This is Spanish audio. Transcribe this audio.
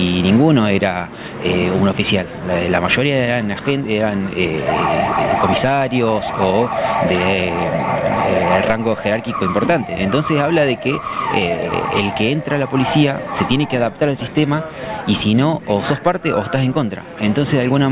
ninguno era eh, un oficial. La, mayoría eran, eh, comisarios o de rango jerárquico importante. Entonces habla de que el que entra a la policía se tiene que adaptar al sistema y si no, o sos parte o estás en contra. Entonces de alguna